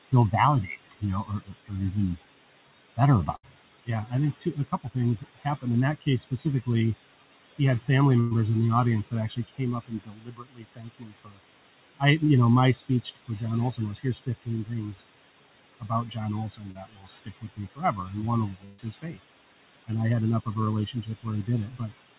feel validated, you know, or, or, or even better about it? Yeah, I think two, a couple things happen in that case specifically he had family members in the audience that actually came up and deliberately thanked me for I you know my speech for John Olson was here's 15 things about John Olson that will stick with me forever and one was his faith and I had enough of a relationship where he did it but I